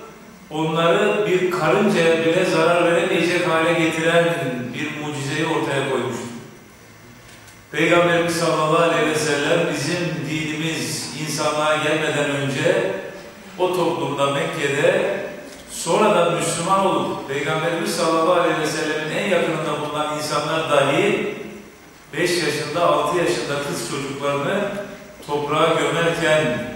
onları bir karıncaya bile zarar veremeyecek hale getiren bir mucizeyi ortaya koymuş. Peygamberimiz sallallahu aleyhi ve sellem bizim dinimiz insanlığa gelmeden önce o toplumda Mekke'de sonradan Müslüman olup Peygamberimiz sallallahu aleyhi ve sellemin en yakınında bulunan insanlar dahi 5 yaşında, 6 yaşında kız çocuklarını toprağa gömerken,